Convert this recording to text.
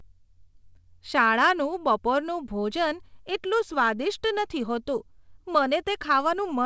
શાળાનું બપોરનું ભોજન એટલું સ્વાદિષ્ટ નથી હોતું, મને તે ખાવાનું